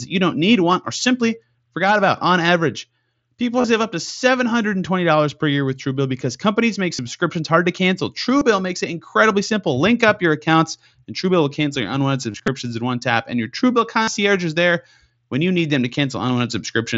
that you don't need, want, or simply forgot about on average. People save up to $720 per year with Truebill because companies make subscriptions hard to cancel. Truebill makes it incredibly simple. Link up your accounts, and Truebill will cancel your unwanted subscriptions in one tap. And your Truebill concierge is there when you need them to cancel unwanted subscriptions,